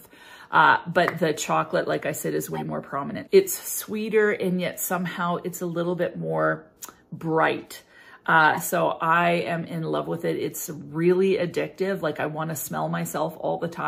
Uh, but the chocolate, like I said, is way more prominent. It's sweeter and yet somehow it's a little bit more bright. Uh, so I am in love with it. It's really addictive. Like I want to smell myself all the